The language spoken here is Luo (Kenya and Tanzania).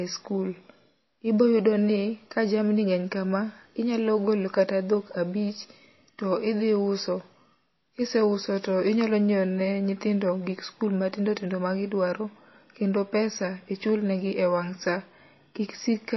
e sikul. Iboyudo ni, ka jamni ngény kama, inyalo golo kata dhok abich, to idhi uso. Kiseuso to inyalo nyiewo ne nyithindo gik sikul matindo tindo ma gidwaro, kendo pesa ichulnegi e wang' sa. Kik sik ka